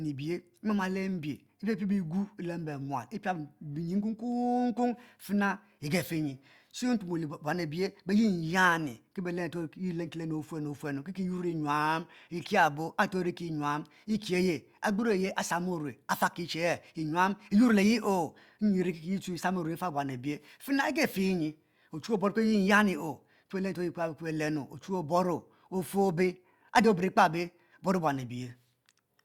ebiye mama le mbie epiepie bigu lemo bemual pia binyin nku nku nku fena bige fe nyi ki buan abeyi beyin yani ki belenki ki are ofunu ofunu kiki yuor nyuam ekiabo areto eri nyuam eki eye agburo ayie asamo arue aaki ye che nyuam iyuor le ye oh nyi ye tue erike ki samo arue ifa buan abeye fina egefe nyi ochuwue oborkiye ki yin yani o bebelenu ochuwue oboro ofe obey ade oburu kpabe boro buan abeyi